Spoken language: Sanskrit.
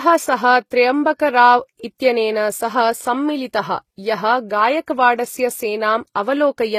सः त्र्यम्बकराव् इत्यनेन सह सम्मिलितः, यः गायकवाडस्य सेनाम् अवलोकयन्